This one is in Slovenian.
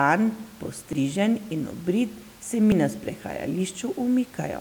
postrižen in obrit, se mi na sprehajališču umikajo.